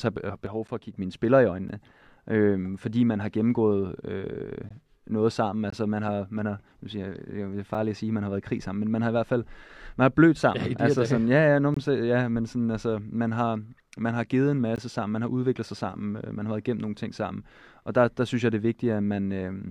have behov for at kigge mine spillere i øjnene. Øhm, fordi man har gennemgået øh, noget sammen. Altså man har, man har nu siger jeg, det er farligt at sige, man har været i krig sammen, men man har i hvert fald man har blødt sammen. Ja, altså dage. sådan, ja, ja, numse, ja, men sådan, altså, man har, man har givet en masse sammen, man har udviklet sig sammen, øh, man har været igennem nogle ting sammen. Og der, der synes jeg, det er vigtigt, at man, øh,